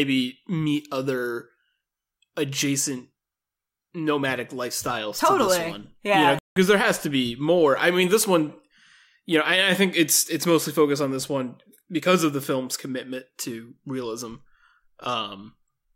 maybe meet other adjacent nomadic lifestyles totally. to this one. Yeah, you know, because there has to be more. I mean, this one, you know, I, I think it's it's mostly focused on this one because of the film's commitment to realism. Um,